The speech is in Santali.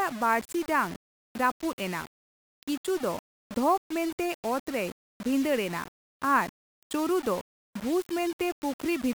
ᱵᱟᱹᱲᱥᱤ ᱰᱟᱝ ᱨᱟᱹᱯᱩᱫ ᱮᱱᱟ ᱾ ᱠᱤᱪᱩ ᱫᱚ ᱫᱷᱚᱯ ᱢᱮᱱᱛᱮ ᱚᱛ ᱨᱮᱭ ᱵᱷᱤᱱᱫᱟᱹᱲ ᱮᱱᱟ ᱟᱨ ᱪᱳᱨᱩ ᱫᱚ ᱵᱷᱩᱥ ᱢᱮᱱᱛᱮ ᱯᱩᱠᱷᱨᱤ